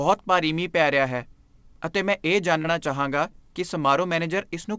ਬਹੁਤ ਭਾਰੀ ਮੀਂਹ ਪੈ ਰਿਹਾ ਹੈ ਅਤੇ ਮੈਂ ਇਹ ਜਾਣਨਾ ਚਾਹਾਂਗਾ ਕਿ ਸਮਾਰੋਹ ਮੈਨੇਜਰ ਇਸ ਨੂੰ